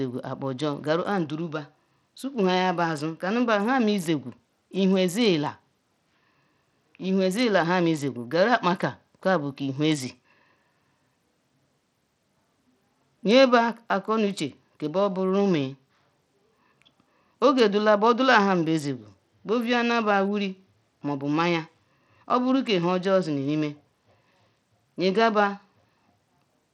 akpan ojor yaru kpam duru baa so kuyaya ba azu kanu baa nham Izigwu ehe zila ehe zila nham izizigwu garu akpan ka kar bu ke ehewe zi yeba akonuche kebaburume oge dula nhan bezigwu, bevuyana ba mini mobu mayia oburuke nhujor ziri nurime yekaba